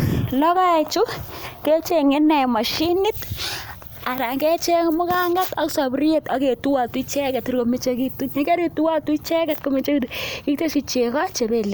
logoekchu kechenge nee mashinit anan ko kecheng mukanget ak safuriet ak ketuio tui icheket ipkomengechitu yakarituatui ipkomengechitu itesti chego chebelei